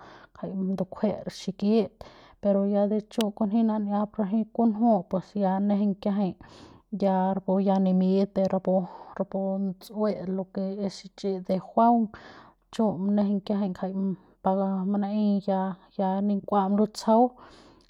ngjai ndukjue xikit pero ya de chu' kunji nan'ia ranji kunju pues ya nejeiñ kiajai ya rapu ya nimiñ de rapu rapu ts'ue lo ke es xichi'i de juaung chu' nejeiñ kiajai jai para manaei ya ya ni kua lustjau